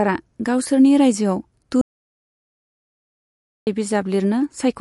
गावसोरनि रायजोआव बिजाब लिरनो